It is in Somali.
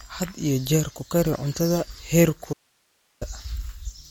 Had iyo jeer ku kari cuntada heerkulka ah.